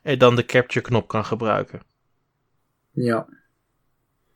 en dan de capture knop kan gebruiken. Ja.